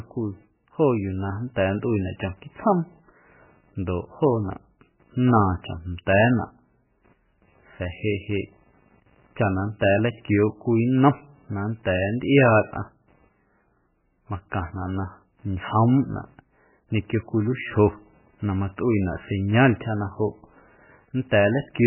cwii joo yuu na nnda̱a̱ nntꞌuiinaꞌ chom quiiꞌ tsjoom ndoꞌ joonaꞌ nnaaⁿ chom nda̱a̱na. Sa̱a̱ jeꞌ jeꞌ chaꞌ na nnda̱a̱ nleitquiooꞌ cwii nnom na nnda̱a̱ nntꞌiaaꞌ tsꞌaⁿ macaⁿnaꞌ na ñjoomꞌnaꞌ ñequio cwii luiixjo na matꞌuiinaꞌ señal chaꞌ na joꞌ nnda̱a̱ nleitquiooꞌ